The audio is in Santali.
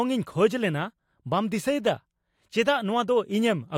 ᱤᱧ ᱠᱷᱚᱡ ᱞᱮᱱᱟ ᱵᱟᱢ ᱫᱤᱥᱟᱹᱭᱮᱫᱟ ? ᱪᱮᱫᱟᱜ ᱱᱚᱣᱟ ᱫᱚ ᱤᱧᱮᱢ